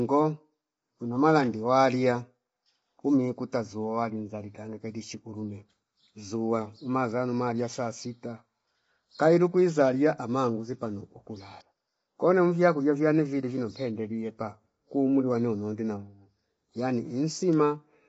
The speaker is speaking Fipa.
winomala ndiwalia kuumi kuta zuuwo wali zali kange peli chikulume zuwa umazanu malia sa sita kailu kwi zalia ama nguzi pano kukulala ko no via kulia viane vili vino tendeliepa kumwili wano niwondi nawema yani insima